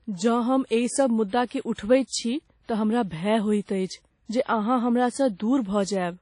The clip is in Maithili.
जँ हम एहिसब मुद्दाकेँ उठबैत छी तऽ हमरा भय होइत अछि जे अहाँ हमरासँ दूर भऽ जायब।